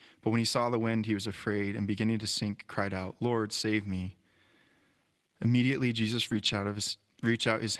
But when he saw the wind, he was afraid, and beginning to sink, cried out, Lord, save me. Immediately, Jesus reached out of his reached out his